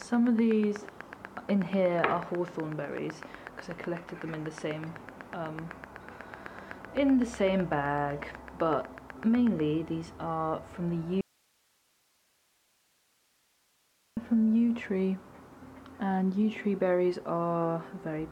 some of these in here are hawthorn berries because I collected them in the same um, in the same bag but mainly these are from the yew they're from yew tree and yew tree berries are very